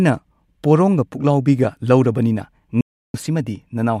ꯄꯣꯔꯣꯡꯒ ꯄꯨꯛꯂꯥꯎꯕꯤꯒ ꯂꯧꯔꯕꯅꯤꯅ ꯁꯤꯃꯗꯤ ꯅꯅꯥꯎ